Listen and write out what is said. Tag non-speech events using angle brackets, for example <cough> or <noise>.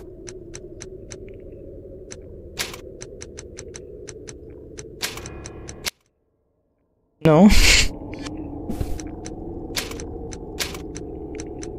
No. <laughs>